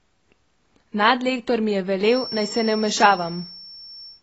Nadlektor mi je velel, naj se ne vmešavam.